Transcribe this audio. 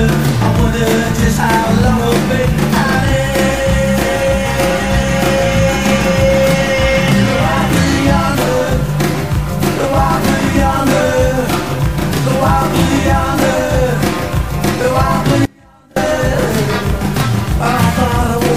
I wonder just how long